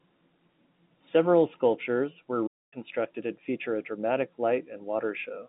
Several sculptures were reconstructed and feature a dramatic light and water show.